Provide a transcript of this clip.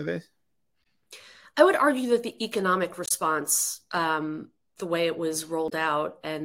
this? I would argue that the economic response um, the way it was rolled out and